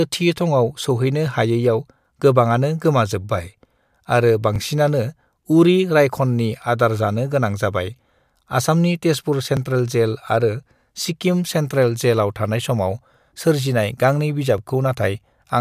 थि थङाव सौहैनो हायैआव गोबाङानो गोमा जोब्बाय आरो बांसिनानो उरि रायखननि आदार जानो गोनां जाबाय आसामनि तेजपुर सेंट्रल जेल आरो सिक्किम सेंट्रल जेल आव थानाय समाव सोरजिनाय गांनै बिजाबखौ नाथाय आं